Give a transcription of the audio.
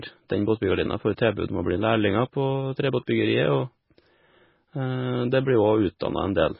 den båtbyggerlinja får tilbud om å bli lærlinger på trebåtbyggeriet, og det blir jo óg utdanna en del